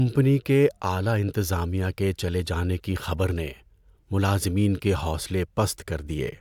Company کے اعلی انتظامیہ کے چلے جانے کی خبر نے ملازمین کے حوصلے پست کر دیے۔